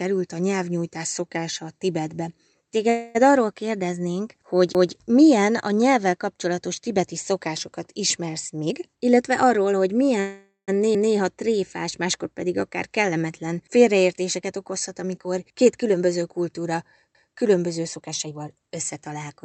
került a nyelvnyújtás szokása a Tibetbe. Téged arról kérdeznénk, hogy milyen a nyelvvel kapcsolatos tibeti szokásokat ismersz még, illetve arról, hogy milyen néha tréfás, máskor pedig akár kellemetlen félreértéseket okozhat, amikor két különböző kultúra különböző szokásaival összetalálkozik.